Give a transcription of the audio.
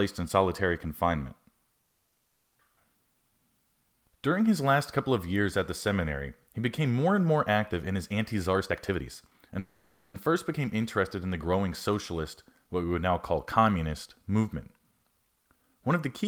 placed in solitary confinement. During his last couple of years at the seminary, he became more and more active in his anti czarist activities, and first became interested in the growing socialist, what we would now call communist, movement. One of the key